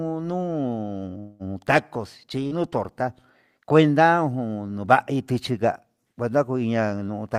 jun nuu tacos, chí nuu torta kuenta jun navaiti tichi nga ña nuaidi